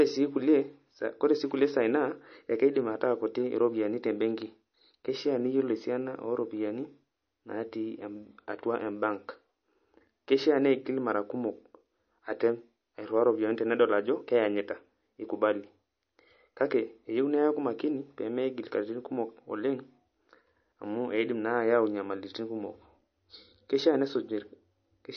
sii kulie, kore sii kulie saai naa eikidim ataa kuti iropiyani te benki keishiaa niyolo siana oropiyani natii atua embank. Keishiaa neigil mara kumok atem arruaya ropiyani tenedol ajo keanyita  eikubali. Kake eyou neaku makini peemeigil katitin kumok oleng amu eidim naa ayau nyamalitin kumok. Keishiaa nesuj, keishiaa